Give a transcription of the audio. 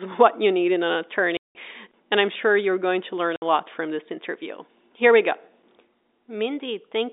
what you need in an attorney. And I'm sure you're going to learn lot from this interview. Here we go. Mindi, thank